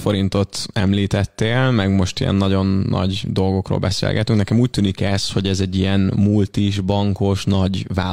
forintot említettél, meg most ilyen nagyon nagy dolgokról beszélgetünk. Nekem úgy tűnik ez, hogy ez egy ilyen multis, bankos, nagy